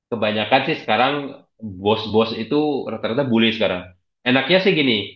kebanyakan sih sekarang bos-bos itu rata-rata bully sekarang enaknya sih gini